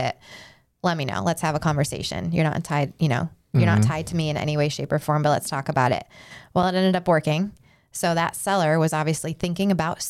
it, let me know. Let's have a conversation. You're not tied, you know, you're mm-hmm. not tied to me in any way, shape, or form, but let's talk about it. Well, it ended up working. So that seller was obviously thinking about